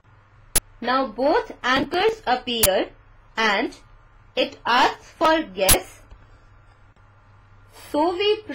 Now both anchors appear and it asks for guess. So we